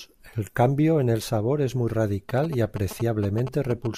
el cambio en el sabor es muy radical y apreciablemente repulsivo.